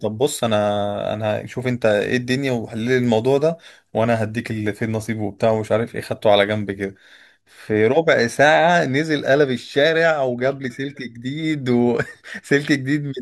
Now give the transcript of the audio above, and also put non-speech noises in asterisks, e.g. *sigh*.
طب بص انا انا شوف انت ايه الدنيا وحل لي الموضوع ده وانا هديك اللي فيه النصيب وبتاع ومش عارف ايه خدته على جنب كده في ربع ساعه نزل قلب الشارع وجاب لي سلك جديد وسلك *laughs* جديد من